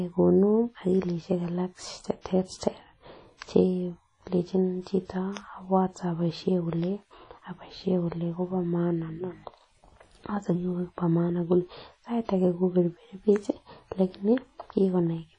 konu okilishek alak cheterter chelechij chito whatsapishek kiboishen kole Kobo maana niton any Kobo []maana []kole sait age kokeny ko